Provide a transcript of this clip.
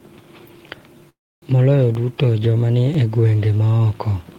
Maloyo duto, joma ni e gwenge ma oko�